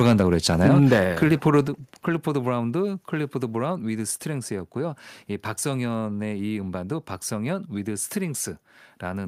들어간다고 그랬잖아요. 네. 클리포드 클리포드 레이먼드 브라운드 클리포드 브라운 위드 스트링스였고요. 이 박성현의 이 음반도 박성현 위드 스트링스라는